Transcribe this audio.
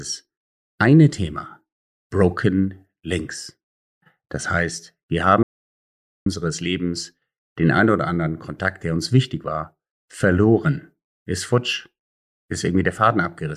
dieses eine Thema, Broken Links. Das heißt, wir haben unseres Lebens den ein oder anderen Kontakt, der uns wichtig war, verloren. Ist futsch, ist irgendwie der Faden abgerissen.